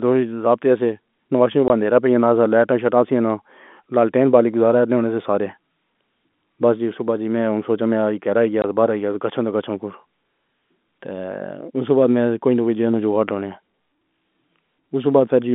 ناشتے وچ اندھیرا پیانو، لائٹ شٹ اوڑھنا، لالٹین والی دنیا توں سارے بس جی صبح وچ سوچو یار گرا گیا تاں بہر ہے۔ یاد رکھاں کہ اُس وخت میں کوئی جو ہارڈنگ اُس وخت جیهم